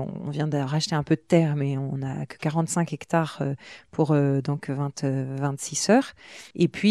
on vient de racheter un peu de terre, mais on a que 45 hectares euh, pour donc 26 heures. Et puis,